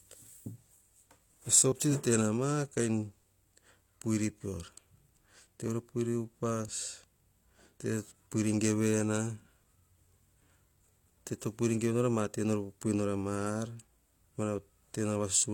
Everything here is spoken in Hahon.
Sop tsi to tena ma kain. Puiri peor tevo puiri upas. Teto puiri gevena. Teto pupuiri governor tenor pupui nor ama ar tenor vasusu